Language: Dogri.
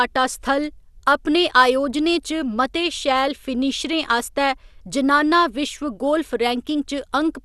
सपाटा स्थल अपने आयोजनें च मते शैल फिनिशरें आस्तै जनाना विश्व गोल्फ रैंकिंग च अंक